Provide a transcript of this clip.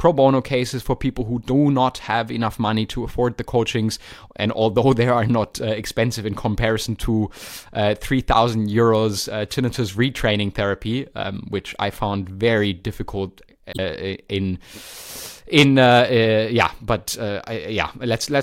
pro bono cases for people who do not have enough money to afford the coachings. And although they are not uh, expensive in comparison to uh, 3,000 euros uh, tinnitus retraining therapy, um, which I found very difficult uh, in in uh, uh, yeah. But I, yeah, let's let's